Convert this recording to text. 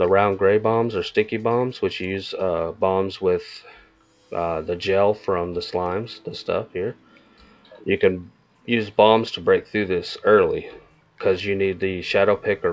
the round gray bombs or sticky bombs, which use uh, bombs with uh, the gel from the slimes, the stuff here. You can use bombs to break through this early because you need the shadow pick or